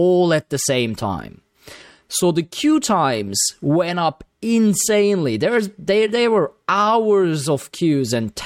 all at the same time. So the queue times went up insanely. There's they there were hours of queues and